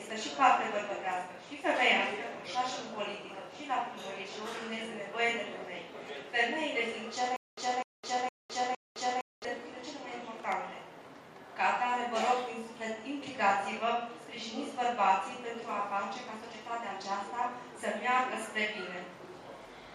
există și parte bărbătească, și și așa și în politică, și la primărie, și oriunde este nevoie de femei. Femeile sunt cele de lucrurile cele mai importante. Ca atare, vă rog, din suflet, implicați-vă, sprijiniți bărbații pentru a face ca societatea aceasta să meargă spre bine.